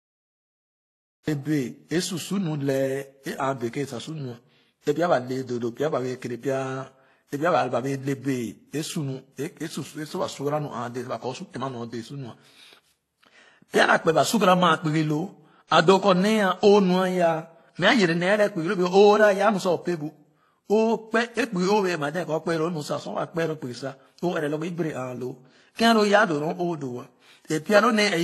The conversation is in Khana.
le bee eˉ su su nu lee eˉ aa beke sa su nua pya le doo doo pya bee kere pya eˉ pya ba loo bee le bee e su nu eˉ su ba sugara nu aa dee eˉsa ba o su tema nyor dee su nua, pya loo a kpee ba sugara maa kpugo loo adoo kɔ nee aa o'o nu a yaa mɛ a yere nee a le kpugi loo because o da yaa nu sa o pee bu o kpe eˉ kpugi o bee ɛn-ma dee kɔ o kpe loo nu sa sor waa kpe lo kpugi sa o ɛrɛ lorgor o bere aa loo ke'n alo yaa doo nor o'o doo ah eˉpya lo nee a